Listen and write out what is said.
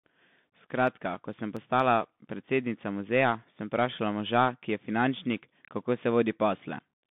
Skratka, ko sem postala predsednica muzeja, sem vprašala moža, ki je finančnik, kako se vodi posle.